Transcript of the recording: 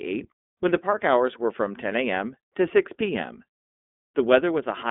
when the park hours were from 10 a.m. to 6 p.m. The weather was a high